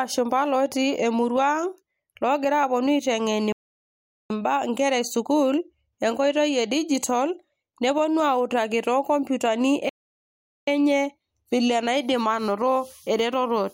loolashupa lotii emurua ang logira aponu aiteng'en inkera e sukuul enkoitoi e digital neponu autaki too kompyutani enye vile enaidim anoto eretoto